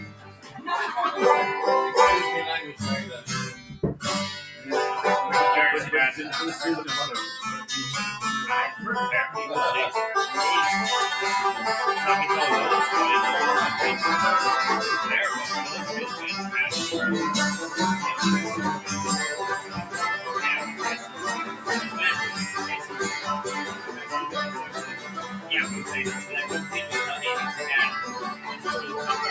the mother.